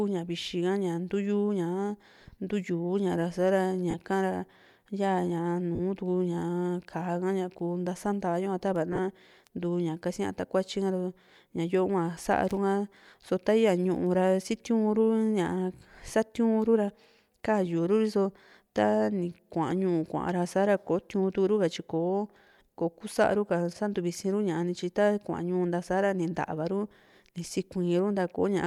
ña vixi ka ña ntu´yuña ntu yu´u ña sa´ra ña´ka ra yaa nùù tu ka´a ha ña kuu ntasa ntaa yoa tava na ntuu ña kasía takuatyi ra ñayo hua sa´ru ha so taa ya ñuu ra siutiu´n ru ñaa satiuu ru ra kayu ru riso tani kua ñu´u ra sa´ra ko tiu´un turu ha tyi kò´o ko kusaru ka santuvisi ru ña´a nityi takua ñu´u nta sa´ra ni nta´varu ni sikuii runta ko´ña